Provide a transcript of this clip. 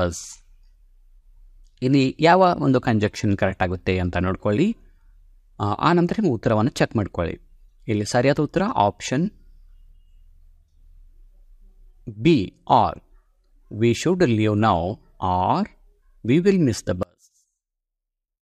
bus. ಇಲ್ಲಿ ಯಾವ ಒಂದು ಕಂಜಕ್ಷನ್ ಕರೆಕ್ಟ್ ಆಗುತ್ತೆ ಅಂತ ನೋಡ್ಕೊಳ್ಳಿ ಆ ನಂತರ ನೀವು ಉತ್ತರವನ್ನು ಚೆಕ್ ಮಾಡ್ಕೊಳ್ಳಿ ಇಲ್ಲಿ ಸರಿಯಾದ ಉತ್ತರ option B, or. we should leave now or we will miss the bus.